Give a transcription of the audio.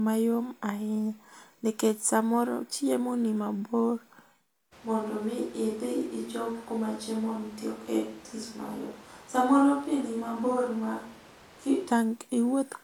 mayom ahinya, nikech samoro chiemo ni mabor. Mondo mi idhi ichop kuma chiemo nitie ok en tich mayot. Samoro pii ni mabor ma tangu iwuoth